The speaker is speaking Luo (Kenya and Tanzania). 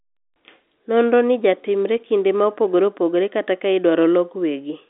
Nonro ni jatimre kinde ma opogore opogore kata ka idwaro lok weegi.